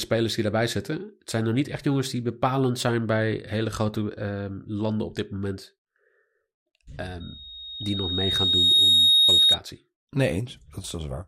spelers die daarbij zitten, het zijn nog niet echt jongens die bepalend zijn bij hele grote ehm, landen op dit moment. Ehm, die nog mee gaan doen om kwalificatie. Nee eens, dat is, dat is waar.